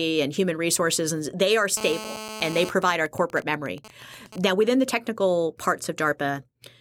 and human resources and they are stable and they provide our corporate memory. Now within the technical parts of DARPA,